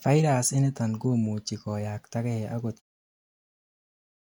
virus initon komuchi koyaktagei agot komamiten mook